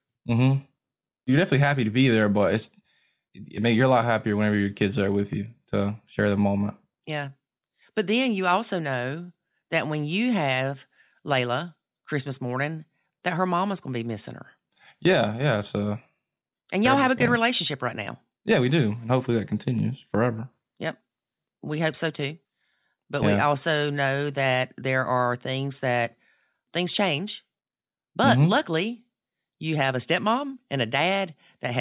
Mm-hmm. You're definitely happy to be there, but it's it makes you a lot happier whenever your kids are with you to share the moment. Yeah. But then you also know that when you have Layla Christmas morning, that her mama's gonna be missing her. Yeah, yeah. So And y'all have a good relationship right now. Yeah, we do. And hopefully that continues forever. We hope so too. But yeah. we also know that there are things that things change. But mm-hmm. luckily, you have a stepmom and a dad that